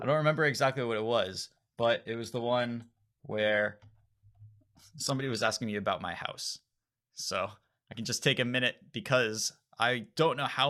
I don't remember exactly what it was, but it was the one where somebody was asking me about my house. So I can just take a minute because I don't know how